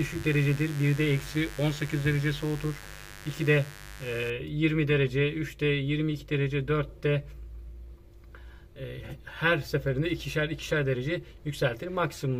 düşük derecedir. bir de eksi 18 derece soğutur. 2'de 20 e, derece, 3'te 22 derece, 4'te e, her seferinde ikişer ikişer derece yükseltir. Maksimumda